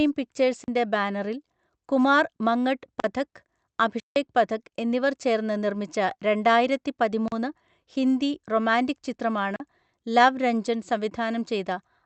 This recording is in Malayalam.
പിക്ചേഴ്സിന്റെ ബാനറിൽ കുമാർ മങ്ങട്ട് പഥക്, അഭിഷേക് പഥക് എന്നിവർ ചേർന്ന് നിർമ്മിച്ച രണ്ടായിരത്തിപതിമൂന്ന് ഹിന്ദി റൊമാന്റിക് ചിത്രമാണ് ലവ് രഞ്ജൻ സംവിധാനം ചെയ്ത